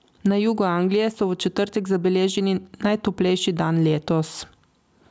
Na jugu Anglije so v četrtek zabeležili najtoplejši dan letos.